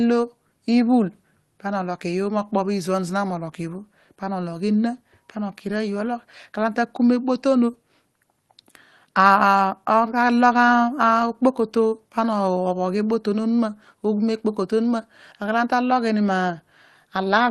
mlokiiy omo okpo bho izuan zina mo lokiig obho, pa ana olog ena, pana okir ayo ologh ana ta kum eboton oh ekpoko to, pana ologh eboto onuma oghum ekpototo onumu, aru kar olo ana ta logh ri ma alagh